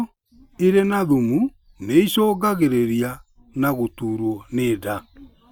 irĩ na thumu nĩicũngagĩrĩria na gũturwo nĩ nda